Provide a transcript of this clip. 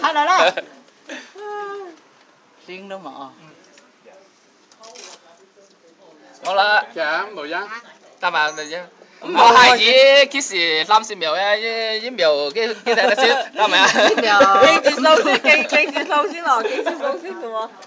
Kha là đó. Riêng đó mà. Có là. Dạ, bảo giá. Ta mà được chứ. Mà hai chị kia sĩ làm xin biểu ấy, yếm biểu cái cái này là xin, làm à? Biểu. Cái chỉ sâu xin, cái cái chỉ sâu xin rồi, cái chỉ sâu xin rồi.